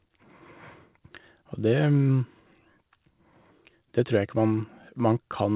Og det det trur jeg ikke man man kan